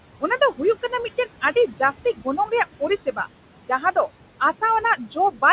ᱚᱱᱟ ᱫᱚ ᱦᱩᱭᱩᱜ ᱠᱟᱱᱟ ᱢᱤᱫᱴᱟᱝ ᱟᱹᱰᱤ ᱡᱟᱹᱥᱛᱤ ᱜᱚᱱᱚᱝ ᱨᱮᱭᱟᱜ ᱯᱚᱨᱤᱥᱮᱵᱟ ᱡᱟᱦᱟᱸ ᱫᱚ ᱟᱥᱟᱣᱟᱱᱟᱜ ᱡᱚ ᱵᱟᱭ